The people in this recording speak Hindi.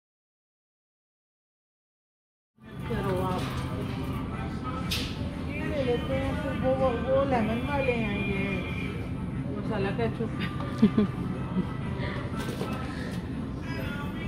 लेते हैं तो वो वो, वो लेमन वाले हैं ये मसाला कैचअप